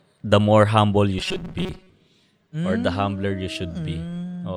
the more humble you should be. Mm-hmm. Or the humbler you should be. Mm-hmm.